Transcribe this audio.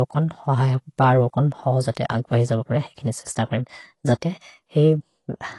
कोन्, हो है, बरो कोन्, हो जति अग् बहि जबकोरे हेइ किने सेस्त कोइम्। जति हेइ